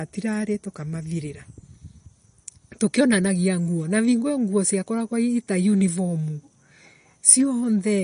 matirarii tukamavirira. tukionagia nguo. Koroa matirarii tukamavirira. tukionanagia nguo. Na vingo iyo nguo ciakorogwa ita yunivomu cioonthe